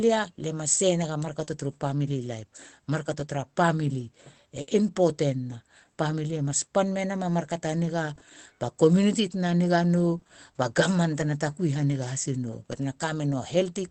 lie mas share nega markato turu pamili laip. mar kato tara pamili impotenina. pamili e mas pan meier a mar kato a niga ba community tena na niga rou ba gavman tena takui haniga has nou batena kamenoua healthy